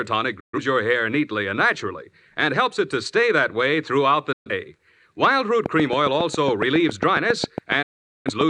tonic grooms your hair neatly and naturally and helps it to stay that way throughout the day. Wild Root Cream Oil also relieves dryness and loose